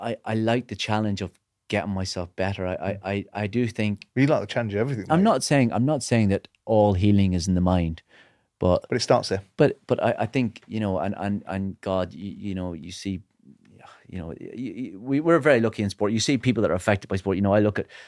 I like the challenge of getting myself better. I, I, hmm. I do think you like to change everything. I'm mate. not saying I'm not saying that all healing is in the mind, but but it starts there. But but I, I think you know, and and and God, you, you know, you see, you know, you, you, we we're very lucky in sport. You see people that are affected by sport. You know, I look at.